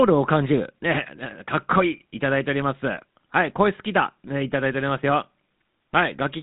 ウルを感じるねかっこいいいただいておりますはい声好きだねいただいておりますよはい楽器